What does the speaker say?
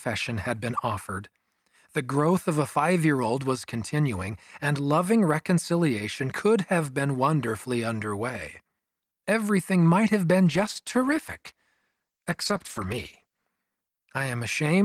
confession had been offered, the growth of a five year old was continuing, and loving reconciliation could have been wonderfully underway. Everything might have been just terrific, except for me. I am ashamed